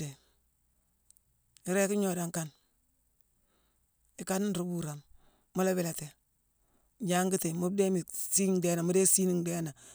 diini iréég ngnoodane kane, ikane nruu wuurame, mu la wééléti gnangiti, mu dhééme sii ndhéénangh, mu dééye sii ndhéé nangh